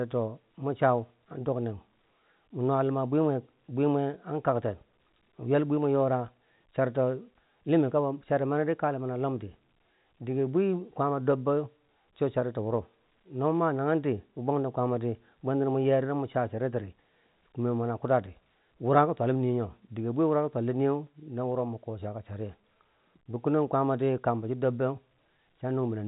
charito mo cha an dok nen mo nuwa lume bwi mwek bwimwe an kakten ywel bwi mwi yora, charito limi kabo, chari mani di kale mani a lomti diye bwi kwaama dobbe cho charito biro. No managenti be bwang ten kwamati bwentano mun ye ri no mun cha charitiri kwumwbwer mana kwutati wura ki twalim yi yo dike bwi wura ki twalleh yi au na wuro mun ko chaka chariye bi kunun kwamati kan bo chi dobbo cha nung binen